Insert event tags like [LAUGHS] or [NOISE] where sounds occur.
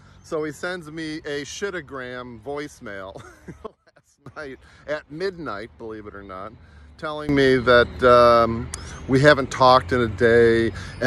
So he sends me a shitagram voicemail [LAUGHS] last night at midnight, believe it or not, telling me that um, we haven't talked in a day